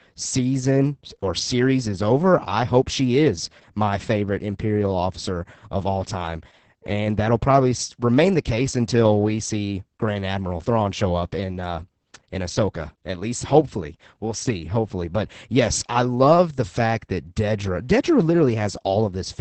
season or series is over, I hope she is my favorite Imperial officer of all time. And that'll probably remain the case until we see Grand Admiral Thrawn show up in uh, in Ahsoka. At least, hopefully, we'll see. Hopefully, but yes, I love the fact that Dedra, Dedra literally has all of this